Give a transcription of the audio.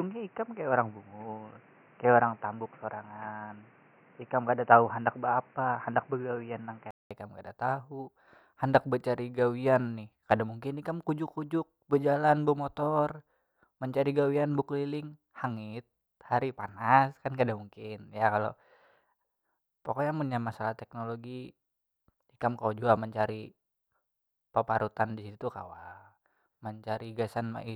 ujungnya ikam kaya orang bungul kaya orang tambuk sorangan ikam kada tahu handak beapa, handak begawian nang kayapa ikam kada tahu, handak becari gawian nih kada mungkin ikam kujuk kujuk bajalan bemotor mencari gawian bekuliling hangit hari panas kan kada mungkinya kalo, pokoknya munnya masalah teknologi ikam kawa jua mencari paparutan disitu kawa, mencari gasan meisi